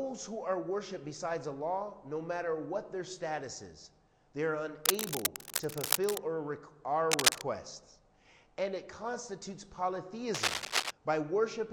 who are worshipped besides Allah, no matter what their status is, they are unable to fulfill our requests. And it constitutes polytheism by worshiping